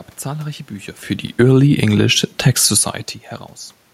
gab zahlreiche Bücher für die Early English Text Society heraus.